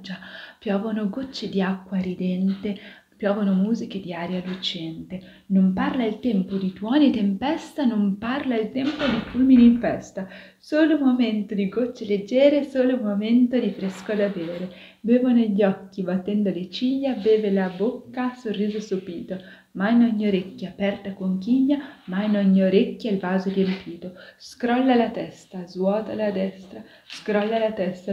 Piovono gocce di acqua ridente, piovono musiche di aria lucente. Non parla il tempo di tuoni e tempesta, non parla il tempo di fulmini in festa. Solo un momento di gocce leggere, solo un momento di fresco da bere. Bevono gli occhi battendo le ciglia, beve la bocca, sorriso sopito. Ma in ogni orecchia aperta conchiglia ma in ogni orecchia il vaso riempito. Scrolla la testa, svuota la destra, scrolla la testa,